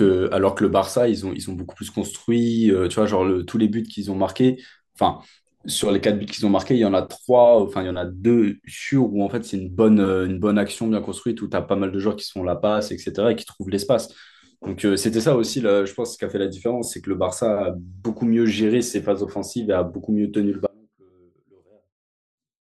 que, alors que le Barça, ils ont, ils ont beaucoup plus construit, euh, tu vois, genre le- tous les buts qu'ils ont marqués, enfin, sur les quatre buts qu'ils ont marqués, il y en a trois, enfin, il y en a deux sûrs où en fait c'est une bonne, euh, une bonne action bien construite, où tu as pas mal de joueurs qui se font la passe, etc., et qui trouvent l'espace. Donc euh, c'était ça aussi, là, je pense, ce qui a fait la différence, c'est que le Barça a beaucoup mieux géré ses phases offensives et a beaucoup mieux tenu le